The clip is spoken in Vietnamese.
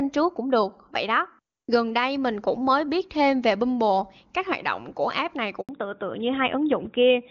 tin trước cũng được vậy đó gần đây mình cũng mới biết thêm về bumble các hoạt động của app này cũng tự tự như hai ứng dụng kia